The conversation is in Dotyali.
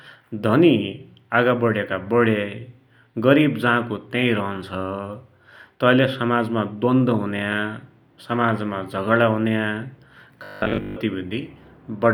धनी आगा बड्याका बडेइ, गरिव जा को त्यही रहन्छ । तैले समाजमा द्वन्द हुन्या, समाजमा झगडा हुन्या खालका गतिविधि